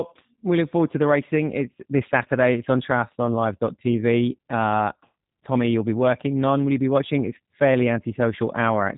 we look forward to the racing. It's this Saturday. It's on triathlonlive.tv. Uh, Tommy, you'll be working. Non will you be watching? It's fairly antisocial hour,